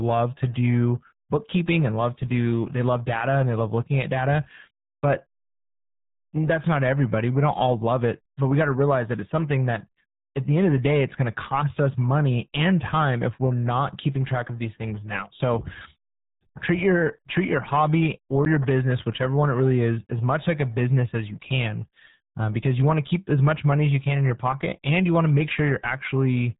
love to do bookkeeping and love to do they love data and they love looking at data that's not everybody. We don't all love it, but we got to realize that it's something that at the end of the day, it's going to cost us money and time if we're not keeping track of these things now. So treat your treat your hobby or your business, whichever one it really is, as much like a business as you can, uh, because you want to keep as much money as you can in your pocket, and you want to make sure you're actually